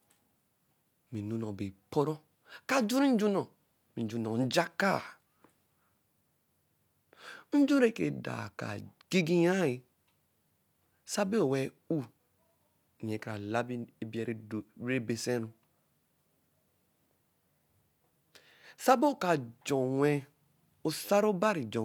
bɛ ẹpɔru. ka juri nju nnɔɔ mɛ nju nnɔɔ nje aka-a. Nju rɛ dɔ aka-a gwigwia-e. Sabɛ oware u, nyɛ kara labi ebie rɛ base ru. Sabɛ a-oka ju wɛ osaro oban ju